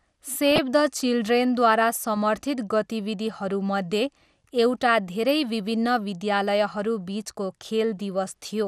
Save the चिल्ड्रेनद्वारा समर्थित गतिविधिहरूमध्ये एउटा धेरै विभिन्न विद्यालयहरू बिचको खेल दिवस थियो।